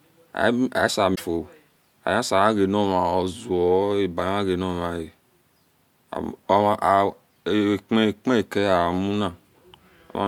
asamimafui ahiesagenma ozio oebahiganima a apnka amuna